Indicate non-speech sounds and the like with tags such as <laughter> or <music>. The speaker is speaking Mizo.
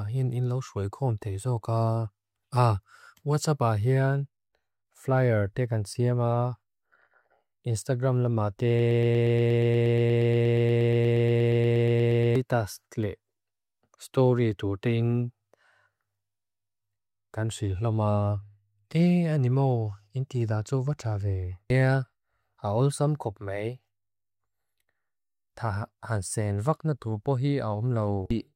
hen eno suekon te soka. Ah, <hesitation> whatsapp ahen, flyer tegan tsema. <hesitation> Instagram lama te, status clip, story tu ting. <hesitation> Kan si loma. Te animo, en tida tu vatave. Tia, haosam kopmei. <hesitation> Tahansen vaknatupohi awamlawi.